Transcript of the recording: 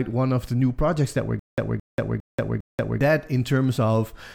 one of the new projects that we're that in terms of